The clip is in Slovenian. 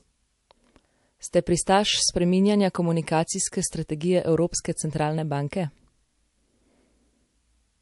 Ste pristaš spreminjanja komunikacijske strategije Evropske centralne banke?